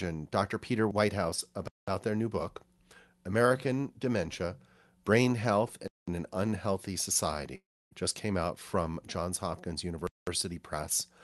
and Dr. Peter Whitehouse about their new book, American Dementia Brain Health in an Unhealthy Society, just came out from Johns Hopkins University Press.